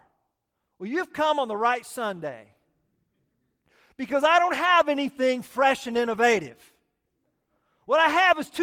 well, you've come on the right Sunday because I don't have anything fresh and innovative. What I have is